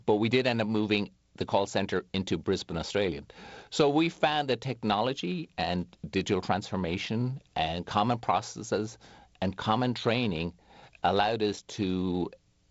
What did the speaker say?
but we did end up moving the call center into Brisbane, Australia. So we found that technology and digital transformation and common processes and common training allowed us to,